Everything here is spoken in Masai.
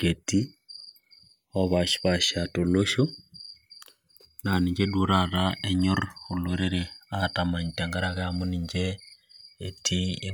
opashipsasha tolosho Naa ninche duoo taata enyor olorere aatamany amu ninche etii